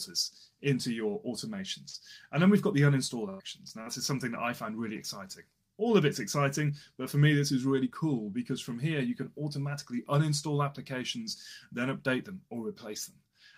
filters into your automations. And then we've got the uninstall actions. Now, this is something that I find really exciting. All of it's exciting, but for me, this is really cool because from here, you can automatically uninstall applications, then update them or replace them.